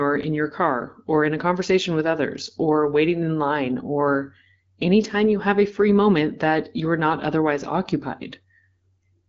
you're in your car or in a conversation with others or waiting in line or anytime you have a free moment that you are not otherwise occupied?